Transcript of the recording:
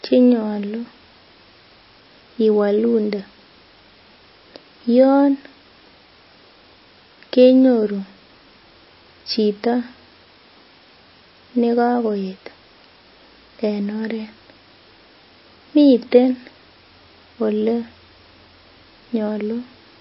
chenyolu iwolunde yon kenyoru chito nekokoet en oret, miten elenyolu